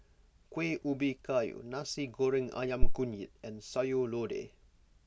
Kueh Ubi Kayu Nasi Goreng Ayam Kunyit and Sayur Lodeh